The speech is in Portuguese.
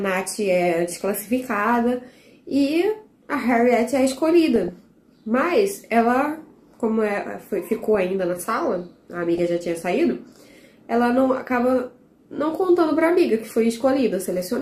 Nath é desclassificada e a Harriet é escolhida. Mas ela, como é, foi, ficou ainda na sala, a amiga já tinha saído, ela não acaba não contando para a amiga que foi escolhida, selecionada.